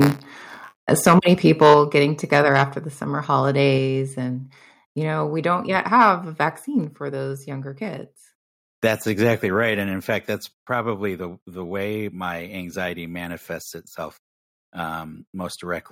uh, so many people getting together after the summer holidays, and, you know, we don't yet have a vaccine for those younger kids. That's exactly right. And in fact, that's probably the, the way my anxiety manifests itself um, most directly